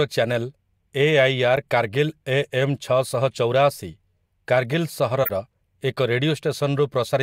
Channel 'AIR. Kargil AM. ଛଅଶହ ଚଉରାଅଶି' କାରଗିଲ ସହରର ଏକ ରେଡିଓ ଷ୍ଟେସନରୁ ପ୍ରସାରିତ